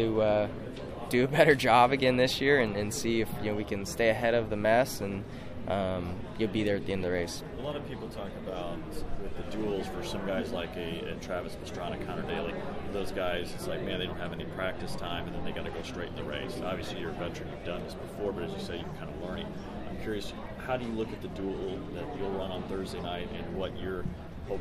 to uh, do a better job again this year and, and, see if you know we can stay ahead of the mess and um, you'll be there at the end of the race. A lot of people talk about the duels for some guys like a, a Travis Pastrana, Conor Daly, those guys. It's like man, they don't have any practice time, and then they got to go straight in the race. Obviously, you're a veteran, you've done this before, but as you say, you're kind of learning. I'm curious, how do you look at the duel that you'll run on Thursday night, and what you're hoping